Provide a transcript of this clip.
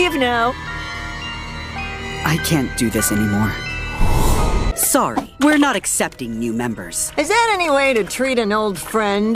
leave now. I can't do this anymore. Sorry, we're not accepting new members. Is that any way to treat an old friend?